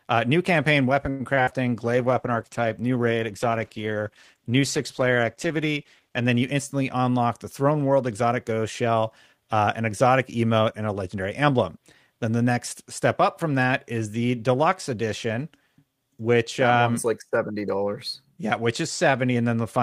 uh, new campaign, weapon crafting, glaive weapon archetype, new raid, exotic gear, new six player activity, and then you instantly unlock the Throne World exotic ghost shell, uh, an exotic emote, and a legendary emblem. Then the next step up from that is the deluxe edition which um, one's like seventy dollars. Yeah, which is seventy, and then the final